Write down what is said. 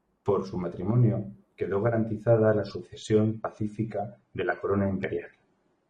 Por su matrimonio, quedó garantizada la sucesión pacífica de la corona imperial.